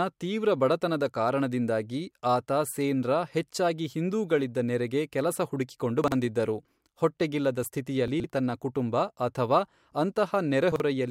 ತೀವ್ರ ಬಡತನದ ಕಾರಣದಿಂದಾಗಿ, ಆತ ಸೇನ್ರ ಹೆಚ್ಚಾಗಿ ಹಿಂದೂಗಳಿದ್ದ ನೆರೆಗೆ ಕೆಲಸ ಹುಡುಕಿಕೊಂಡು ಬಂದಿದ್ದರು, ಹೊಟ್ಟೆಗಿಲ್ಲದ ಸ್ಥಿತಿಯಲ್ಲಿ ತನ್ನ ಕುಟುಂಬ ಅಥವಾ ಅಂತಹ ನೆರೆಹೊರೆಯಲ್ಲಿ